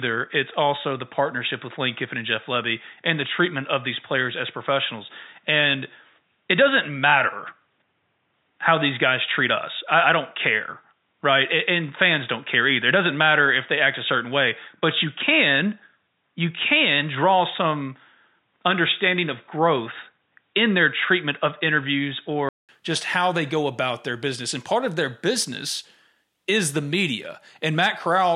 either. It's also the partnership with Lane Kiffin and Jeff Lebby and the treatment of these players as professionals. And it doesn't matter how these guys treat us. I, I don't care, right? And fans don't care either. It doesn't matter if they act a certain way, but you can, you can draw some understanding of growth in their treatment of interviews or just how they go about their business. And part of their business – is the media. And Matt Corral,